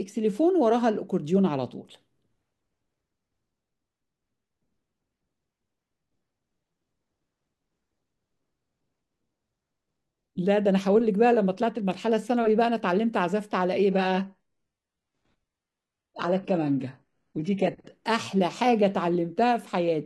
الاكسليفون وراها الاكورديون على طول لا ده انا هقول لك بقى لما طلعت المرحلة الثانوي بقى انا اتعلمت عزفت على ايه بقى على الكمانجة ودي كانت احلى حاجة اتعلمتها في حياتي